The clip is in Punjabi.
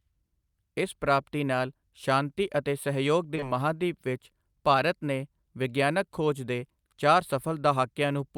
ਇਸ ਪ੍ਰਾਪਤੀ ਨਾਲ ਸ਼ਾਂਤੀ ਅਤੇ ਸਹਿਯੋਗ ਦੇ ਮਹਾਂਦੀਪ ਵਿੱਚ ਭਾਰਤ ਨੇ ਵਿਗਿਆਨਕ ਖ਼ੋਜ ਦੇ ਚਾਰ ਸਫਲ ਦਹਾਕਿਆਂ ਨੂੰ